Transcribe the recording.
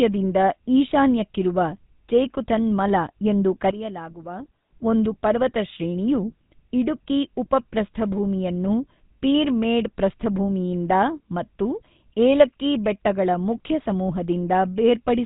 ಈಶಾನ್ಯಕ್ಕಿರುವ ಚೇಕುಥನ್ ಮಲ ಎಂದು ಕರೆಯಲಾಗುವ ಒಂದು ಪರ್ವತಶ್ರೇಣಿಯು ಇಡುಕ್ಕಿ ಉಪಪ್ರಸ್ಥಭೂಮಿಯನ್ನು ಪೀರ್‌ಮೇಡ್ ಪ್ರಸ್ಥಭೂಮಿಯಿಂದ ಮತ್ತು ಏಲಕ್ಕಿ ಬೆಟ್ಟಗಳ ಮುಖ್ಯ ಸಮೂಹದಿಂದ ಬೇರ್ಪಡಿಸುತ್ತದೆ.